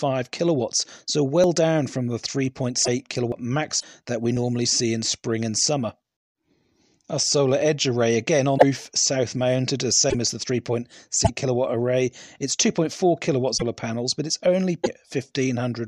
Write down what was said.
kilowatts, so well down from the 3.68 kilowatt maximum that we normally see in spring and summer a SolarEdge array again on roof, south mounted, as same as the 3.68 kilowatt array. It's 2.4 kilowatts solar panels, but it's only at 1500